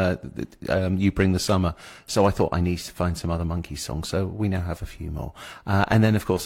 um, You Bring the Summer. So I thought I need to find some other Monkees songs. So we now have a few more. Uh, and then, of course,